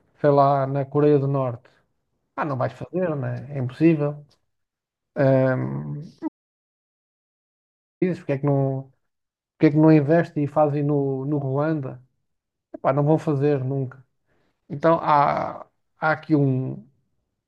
sei lá, na Coreia do Norte? Ah, não vais fazer, né? É impossível. Ahm, países. Porque é que não, porque é que não investem e fazem no, no Ruanda? Epá, não vão fazer nunca. Então há, há aqui um.